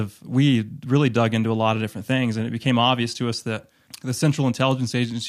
of, we really dug into a lot of different things, and it became obvious to us that the Central Intelligence Agency,